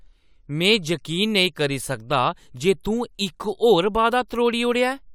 में यकीन नेईं करी सकदा जे तूं इक होर वादा त्रोड़ी ओड़ेआ ऐ।